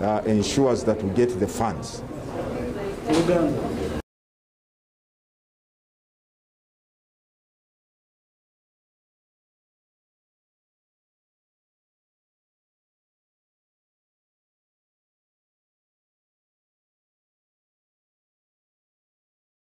uh, ensures that we get the funds. Lugano.